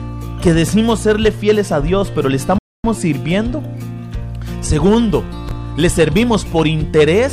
Que decimos serle fieles a Dios, pero le estamos sirviendo. Segundo, ¿le servimos por interés